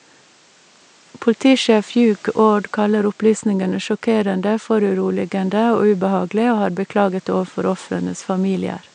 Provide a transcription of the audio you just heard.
Politisjef Hugh Orde kaller opplysningene «sjokkerende, foruroligende og ubehagelig», og har beklaget overfor ofrenes familier.